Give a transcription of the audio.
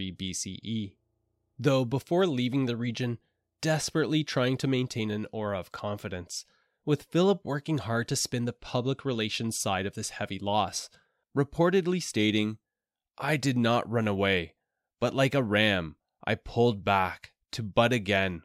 BCE though before leaving the region, desperately trying to maintain an aura of confidence, with Philip working hard to spin the public relations side of this heavy loss, reportedly stating, I did not run away, but like a ram, I pulled back to butt again